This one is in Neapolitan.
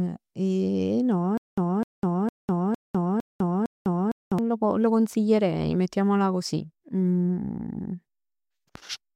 E no Lo co- consiglierei, mettiamola così.